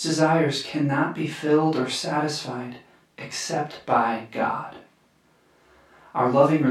desires cannot be filled or satisfied except by God. Our loving